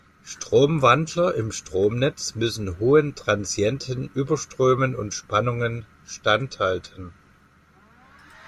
Stromwandler im Stromnetz müssen hohen transienten Überströmen und -spannungen standhalten.